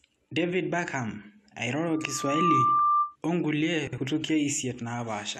David Beckham eiroro kiswahili onkulie kutukie isiet napasha.